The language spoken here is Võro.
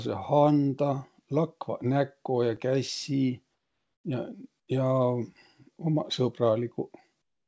handa, lakvaq näko ja kässi ja ja ummaq sõbraliguq,